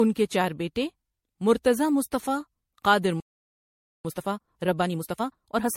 اُن کے چار بیٹے، مرتضیٰ مصطفٰی، قادر مصطفٰی، ربّانی مصطفٰی اور حسن